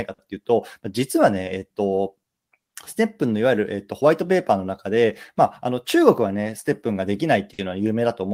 いかっていうと、実はね、えっと、ステップンのいわゆる、えっと、ホワイトペーパーの中で、まあ、あの中国はね、ステップンができないっていうのは有名だと思